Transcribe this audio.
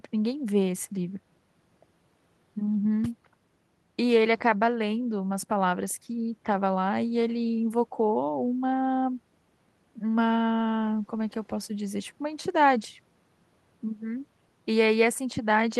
para ninguém ver esse livro. Uhum. E ele acaba lendo umas palavras que estava lá e ele invocou uma, uma, como é que eu posso dizer? Tipo, uma entidade Uhum. E aí essa entidade